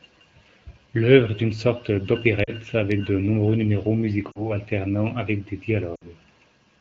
L'œuvre est une sorte d'opérette, avec de nombreux numéros musicaux alternant avec des dialogues.